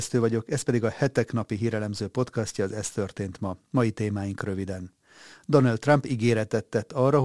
vagyok, ez pedig a hetek napi hírelemző podcastja az Ez történt ma. Mai témáink röviden. Donald Trump ígéretet tett arra,